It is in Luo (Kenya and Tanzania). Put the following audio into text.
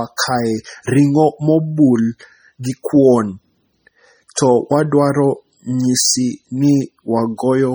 kae ring'o mobul gi kuon. To wadwaro nyisi ni wagoyo